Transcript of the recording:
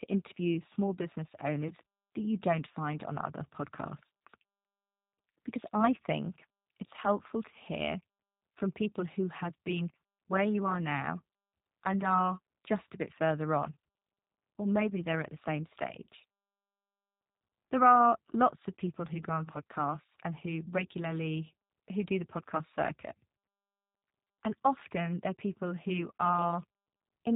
to interview small business owners that you don't find on other podcasts because I think it's helpful to hear from people who have been where you are now and are just a bit further on, or maybe they're at the same stage. There are lots of people who go on podcasts and who regularly who do the podcast circuit. And often they're people who are in